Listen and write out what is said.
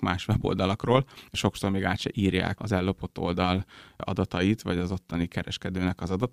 más weboldalakról, sokszor még át se írják az ellopott oldal adatait, vagy az ottani kereskedőnek az adatait,